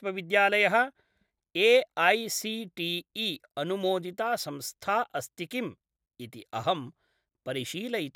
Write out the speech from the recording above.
विश्वविद्यालयः ए.ऐ.सी.टी.ई. अनुमोदिता संस्था अस्ति किम् इति अहं परिशीलयितुम्